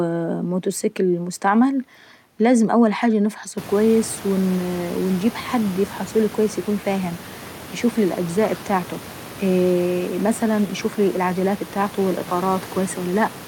موتوسكل مستعمل لازم اول حاجة نفصحه او اكويس او انجيب حد يفحصه ويكون فاهم ويشوفلي الأجزاء ابتاعته، مثلا ايشوفلي الإطارات والعجلات ابتاعته كويسة ولا لاء،